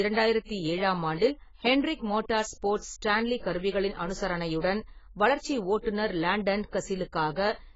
இரண்டாயிரத்தி ஏழாம் ஆண்டில், ஹெண்ட்ரிக் மோட்டார்ஸ்போர்ட்ஸ் ஸ்டான்லி கருவிகளின் அனுசரணையுடன் வளர்ச்சி ஓட்டுநர் லாண்டன் கசிலுக்காக